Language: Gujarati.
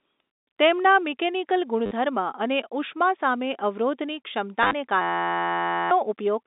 તેમના મિકેનિકલ ગુણધર્મ અને ઊષ્મા સામે અવરોધની ક્ષમતાને તેમનો ઉપયોગ